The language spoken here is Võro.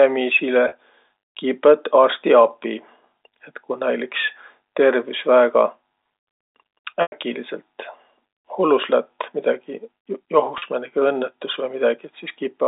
inemiisile kipõt arstiapi. Et ku näil iks tervüs väega äkilidselt hullus lätt, midägi johus määnegi õnnõtus vai midägi, et sis kipõarst